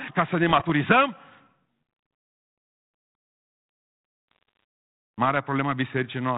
ca să ne maturizăm? Marea problemă a bisericii noastre